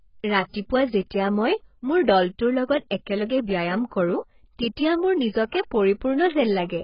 ৰাতিপুৱা যেতিয়া মই মোৰ দলটোৰ লগত একেলগে ব্যায়াম কৰোঁ তেতিয়া মোৰ নিজকে পৰিপূৰ্ণ যেন লাগে।